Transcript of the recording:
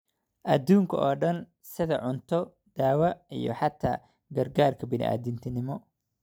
adduunka oo dhan sida cunto, daawo, iyo xitaa gargaarka bini'aadantinimo